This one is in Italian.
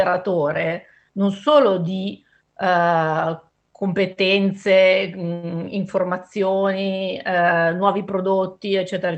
acceleratore non solo di eh, competenze, mh, mm, informazioni, eh, nuovi prodotti, eccetera,